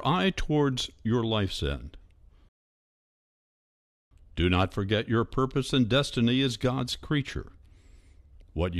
eye towards your life's end. Do not forget your purpose and destiny is God's creature. What